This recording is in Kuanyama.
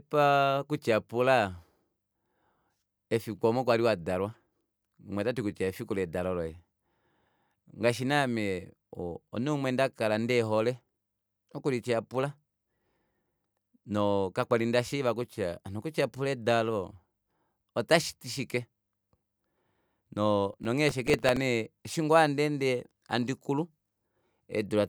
pakutyapula efiku omo kwali wadalwa umwe otati kutya efiku ledalo loye ngaashi naame omunhu umwe ndakala ndeehole okulityapula nokakwali ndashiiva kutya okutyapula edalo otashiti shike nonghee oshekeeta nee eshi ngoo handeende handikulu eedula